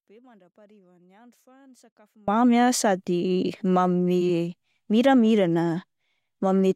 be mandrampaha ariva ny an'andro fa ny sakafo mamy sady manome miramirana ah, manome